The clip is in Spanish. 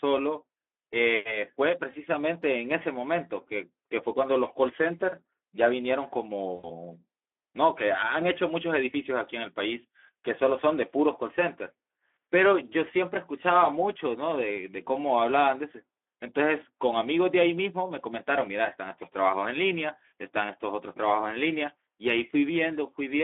solo, eh, fue precisamente en ese momento, que, que fue cuando los call centers ya vinieron como, no, que han hecho muchos edificios aquí en el país que solo son de puros call centers. Pero yo siempre escuchaba mucho, ¿no? De, de cómo hablaban de eso. Entonces, con amigos de ahí mismo me comentaron, mira, están estos trabajos en línea, están estos otros trabajos en línea, y ahí fui viendo, fui